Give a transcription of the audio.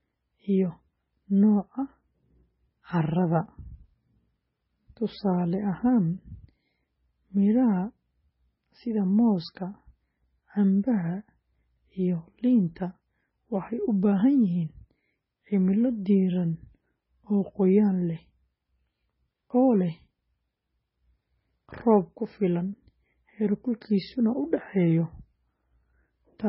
iyo nooca carrada; tusaale ahaan, midhaha sida mooska, cambeha, iyo liinta waxay u baahan yihiin cimilo diiran oo qoyaan leh oo leh roob ku filan, heerkulkiisuna u dhexeeyo,